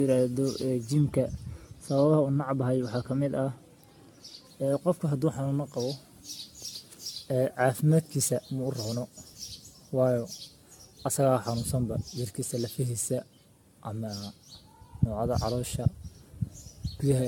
layirahdo jimka sawabaha an unecbahay waxa kamid ah ee qofka hadu xanuno qawo cafimadkisa maurono wayo asagaba xanusan jirkisa lafahisa calosha